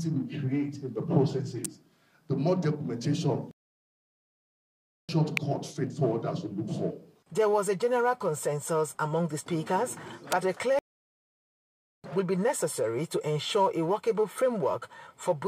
we create in the processes, the more documentation shortcut as we look for. There was a general consensus among the speakers that a clear will be necessary to ensure a workable framework for